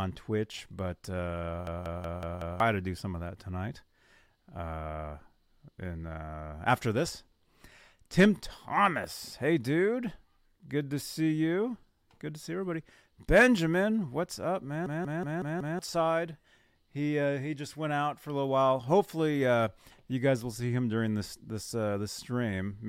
Twitch. But uh, try to do some of that tonight. Uh, and uh, after this, Tim Thomas. Hey, dude. Good to see you. Good to see everybody. Benjamin, what's up, man? outside. He uh, he just went out for a little while. Hopefully, uh, you guys will see him during this this uh, this stream.